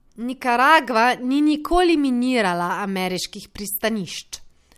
Nikaragva ni nikoli minirala ameriških pristanišč.